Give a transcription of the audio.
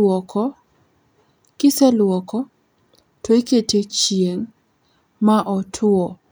iluoko ,kiseluoko to ikete chieng' ma otuo.